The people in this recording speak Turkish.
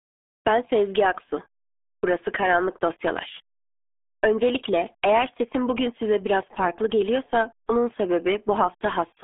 Ben Sezgi Aksu. Burası Karanlık Dosyalar. Öncelikle eğer sesim bugün size biraz farklı geliyorsa bunun sebebi bu hafta hasta